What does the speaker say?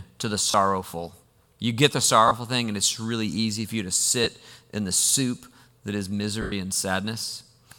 to the sorrowful. You get the sorrowful thing, and it's really easy for you to sit in the soup that is misery and sadness.